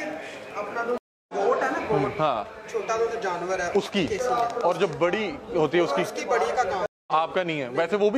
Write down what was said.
गोट है ना गोट हम्म, हाँ छोटा तो जानवर है उसकी और जो बड़ी होती है उसकी उसकी बड़ी का काम आपका नहीं है वैसे वो भी